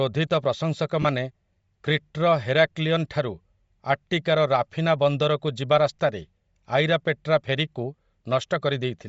କ୍ରୋଧିତ ପ୍ରଶଂସକମାନେ କ୍ରିଟ୍ର ହେରାକ୍ଲିଅନ୍ ଠାରୁ ଆଟ୍ଟିକାର ରାଫିନା ବନ୍ଦରକୁ ଯିବା ରାସ୍ତାରେ 'ଆଇରାପେଟ୍ରା' ଫେରିକୁ ନଷ୍ଟ କରିଦେଇଥିଲେ